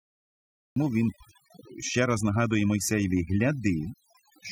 тому він е, ще раз нагадує Мойсеєві: гляди,